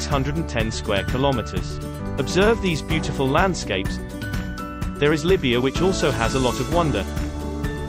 square kilometers. Observe these beautiful landscapes. There is Libya which also has a lot of wonder.